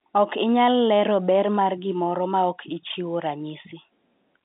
ok inyalo lero ber mar gimoro maok ichiwo ranyisi